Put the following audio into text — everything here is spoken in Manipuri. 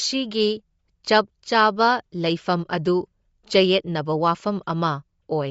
ꯃꯁꯤꯒꯤ ꯆꯞ ꯆꯥꯕ ꯂꯩꯐꯝ ꯑꯗꯨ ꯆꯌꯦꯠꯅꯕ ꯋꯥꯐꯝ ꯑꯃ ꯑꯣꯏ꯫